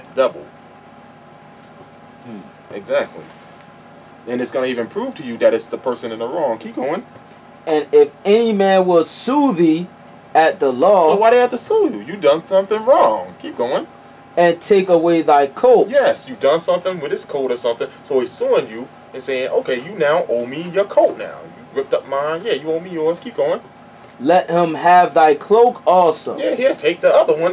double. Hmm. Exactly. And it's going to even prove to you that it's the person in the wrong. Keep going. And if any man will sue thee at the law. So why they have to sue you? You done something wrong. Keep going and take away thy coat. Yes, you done something with his coat or something. So he's suing you and saying, okay, you now owe me your coat now. You ripped up mine. Yeah, you owe me yours. Keep going. Let him have thy cloak also. Yeah, here, take the other one